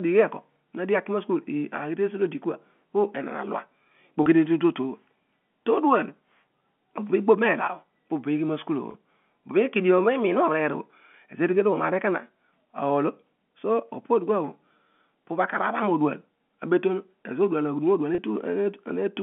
hadi akina suku agh tosioe odikua enaan alua ikpokite tuno to tuobho. todual obo bho igbo neela bho pobo bha igbina suku obho obo bho ikidio inuuio no bereer obho ezo eedi keloghon naar eko oolo so opodikua obho akom abhan odual abe ton ezo obho odual ne tugh